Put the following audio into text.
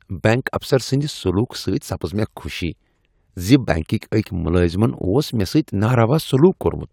Bank افسر سندِ سلوکہ سۭتۍ سپز مےٚ خوشی ز بینککۍ اکی ملازمن اوس مےٚ سۭتی نا روا سلوک کوٚرمت۔